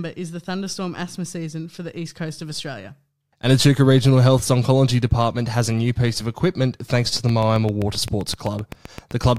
is the thunderstorm asthma season for the east coast of Australia. Echuca Regional Health's oncology department has a new piece of equipment thanks to the Moama Water Sports Club. The club